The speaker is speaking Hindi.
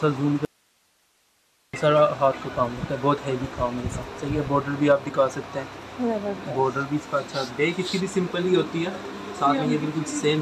सा जूम ये सारा हाथ का काम होता है बहुत हैवी काम है इसका सही है बॉर्डर भी आप दिखा सकते हैं बॉर्डर भी इसका अच्छा बेग इसकी भी सिंपल ही होती है साथ में ये बिल्कुल सेम